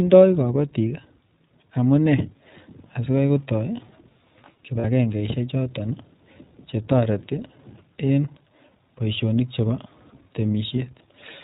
tindoi kabatik amune asi Kai kotoi kibagengesiek choton Che toreti en boisionik chebo temisiet